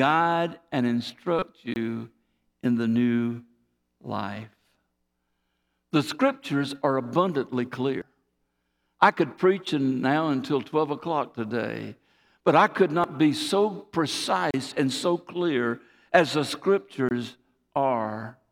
guide and instruct you in the new life. The scriptures are abundantly clear. I could preach now until 12 o'clock today, but I could not be so precise and so clear as the scriptures are.